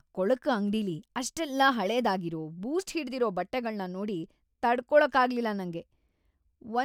ಕೊಳಕು ಅಂಗ್ಡಿಲಿ ಅಷ್ಟೆಲ್ಲ ಹಳೇದಾಗಿರೋ, ಬೂಸ್ಟ್‌ ಹಿಡ್ದಿರೋ ಬಟ್ಟೆಗಳ್ನ ನೋಡಿ ತಡ್ಕೊಳಕ್ಕಾಗ್ಲಿಲ್ಲ ನಂಗೆ,